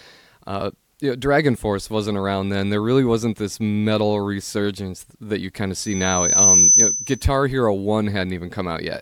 Uh, you know, DragonForce wasn't around then. There really wasn't this metal resurgence that you kind of see now. Um, you know, Guitar Hero One hadn't even come out yet,